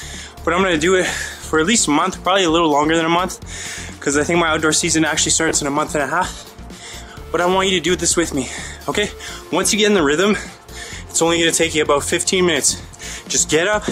But I'm gonna do it for at least a month, probably a little longer than a month, because I think my outdoor season actually starts in a month and a half. But I want you to do this with me, okay? Once you get in the rhythm, it's only gonna take you about 15 minutes. Just get up,